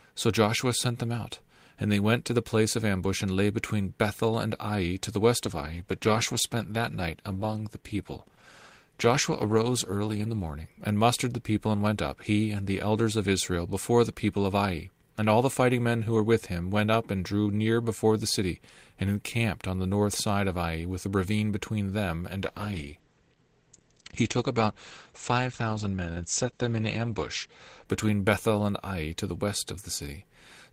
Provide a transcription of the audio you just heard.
So Joshua sent them out. And they went to the place of ambush and lay between Bethel and Ai to the west of Ai, but Joshua spent that night among the people. Joshua arose early in the morning, and mustered the people, and went up, he and the elders of Israel, before the people of Ai. And all the fighting men who were with him went up and drew near before the city, and encamped on the north side of Ai, with a ravine between them and Ai. He took about five thousand men, and set them in ambush between Bethel and Ai to the west of the city.